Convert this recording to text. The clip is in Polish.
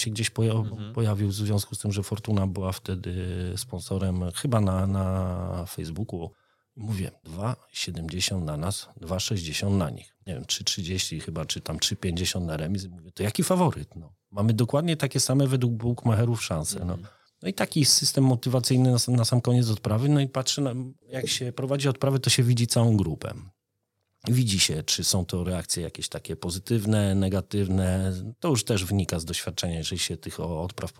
się gdzieś poja- mhm. pojawił w związku z tym, że Fortuna była wtedy sponsorem chyba na, na Facebooku. Mówię, 2,70 na nas, 2,60 na nich. Nie wiem, 3,30 chyba, czy tam 3,50 na remis. Mówię, to jaki faworyt? No. Mamy dokładnie takie same według bookmacherów szanse. No. Mhm. No. No i taki system motywacyjny na, na sam koniec odprawy. No i patrzy, na, jak się prowadzi odprawę, to się widzi całą grupę. Widzi się, czy są to reakcje jakieś takie pozytywne, negatywne. To już też wynika z doświadczenia, jeżeli się tych odpraw